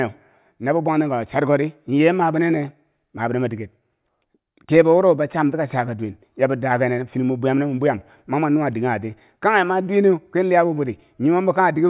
nabo bwantun kawa charko ri ye mabinene mabinenbo dike ke bo wu ro bo chamti kachaka duwen yabi dakrnneu fini mo bwiyam di mo bwiyam manimo nuwei dike kanghe di kaughe ma duwem keliya bi bwuti nyomom bo kanghe diker